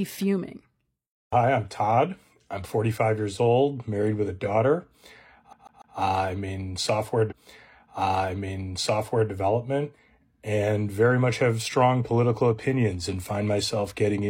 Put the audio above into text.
fuming. Hi, I'm Todd. I'm 45 years old, married with a daughter. Uh, I'm in software development and very much have strong political opinions and find myself getting